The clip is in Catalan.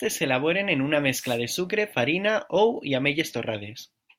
s'elaboren amb una mescla de sucre, farina, ou i ametlles torrades.